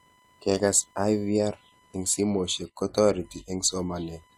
Kekas IVR eng' simoshek kotareti eng' somanet